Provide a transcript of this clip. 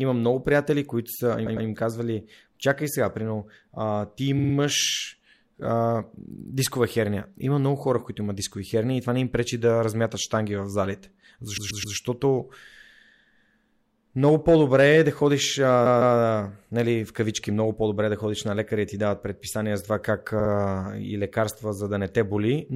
имам много приятели, които са им казвали, чакай сега, прино, а, ти имаш а, дискова херния. Има много хора, които имат дискови херни и това не им пречи да размятат штанги в залите. Защото много по-добре е да ходиш, а, нали, в кавички, много по-добре е да ходиш на лекаря и ти дават предписания за това как а, и лекарства, за да не те боли,